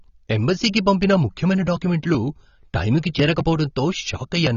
ఎంబసీకి పంపిన ముఖ్యమైన డాక్యుమెంట్లు టైంకి చేరకపోవడంతో షాకయ్యాను.